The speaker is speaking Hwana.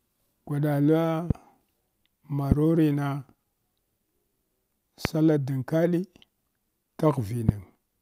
gwaɗala marorina sala dinkahi tahving